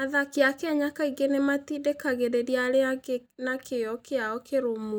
Athaki a Kenya kaingĩ nĩ matindĩkagĩrĩria arĩa angĩ na kĩyo kĩao kĩrũmu.